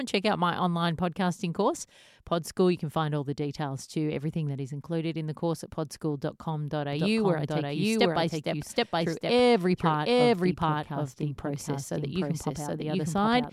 and check out my online podcasting course, Pod School. You can find all the details to everything that is included in the course at podschool.com.au, where I take you step by step through every part of the podcasting process so that you can pop out the other side,